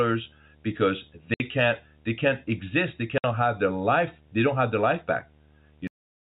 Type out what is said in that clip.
because they can't they can't exist. They cannot have their life. They don't have their life back. You